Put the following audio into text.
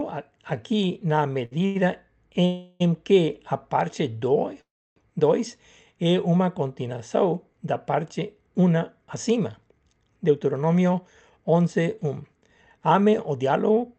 aquí la medida en que a parte 2 es una continuación de parte 1 acima. Deuteronomio 11, 1. Um, ame o diálogo